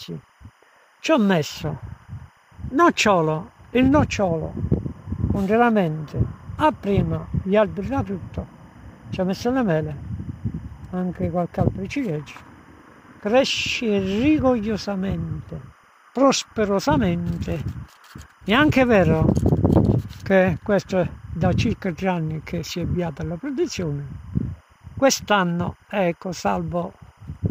Ci ho messo nocciolo, il nocciolo congelamento, a ah, prima gli alberi da frutta, ci ha messo le mele, anche qualche altro ciliegio cresce rigogliosamente, prosperosamente. È anche vero che questo è da circa tre anni che si è avviata la produzione Quest'anno, ecco, salvo